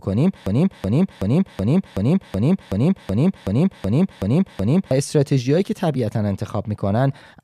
بکنیم استراتژیهایی که طبیعتا انتخاب میکنن